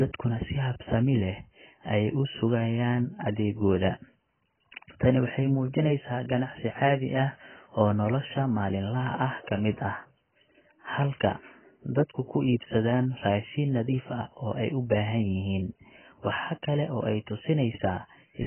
dadkuna si habsami leh ayay u sugayaan adeeggooda. Tani waxay muujinaysaa ganacsi caadi ah oo nolosha maalinlaha ah ka mid ah, halka dadku ku iibsadaan raashin nadiif ah oo ay u baahan yihiin. Waxa kale oo ay tusinaysaa